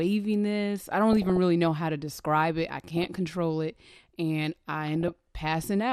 waviness. I don't even really know how to describe it. I can't control it, and I end up passing